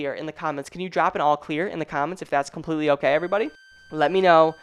in the comments. Can you drop an all clear in the comments if that's completely okay, everybody? Let me know